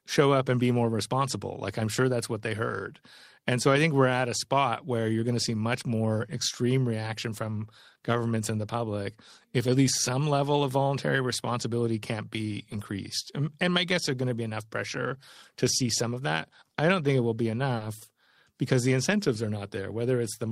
show up and be more responsible. Like I'm sure that's what they heard. And so I think we're at a spot where you're going to see much more extreme reaction from governments and the public if at least some level of voluntary responsibility can't be increased. And my guess are going to be enough pressure to see some of that. I don't think it will be enough because the incentives are not there, whether it's the